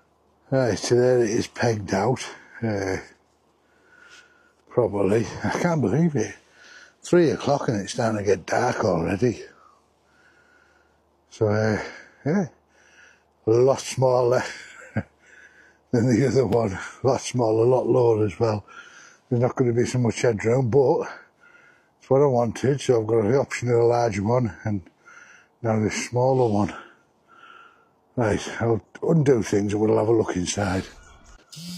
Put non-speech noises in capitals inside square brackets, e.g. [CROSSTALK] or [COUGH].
Right, so there it is pegged out. Uh, Probably I can't believe it. Three o'clock and it's starting to get dark already. So, uh, yeah, lot smaller [LAUGHS] than the other one. A lot smaller, a lot lower as well. There's not going to be so much headroom, but it's what I wanted. So I've got the option of a large one and now this smaller one. Right, I'll undo things and we'll have a look inside.